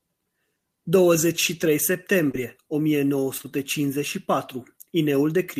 Douăzeci și trei septembrie o mie nouă sute cincizeci și patru, Ineu de